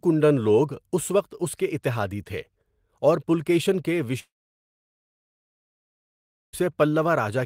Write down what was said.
کنڈن لوگ اس وقت اس کے اتحادی تھے، اور پُلکیشن کے وشنو اسے پلّوا راجا